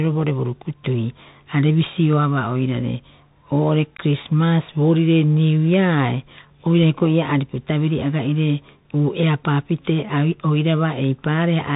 boori bo rukutui are bisioabaa oirare, oo'ore krismas boriire niuiae oira hioko'i ii'a aripa tabiri aga'ire eapaapitee ai oiraba eipaareha